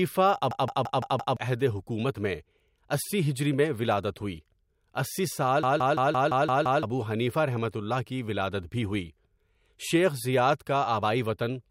خلیفہ کےعہدِحکومت میں اسی ہجری میں ولادت ہوئی اسی سال ابو حنیفہؒ کی ولادت بھی ہوئی، شیخ زیات کاآبائی وطن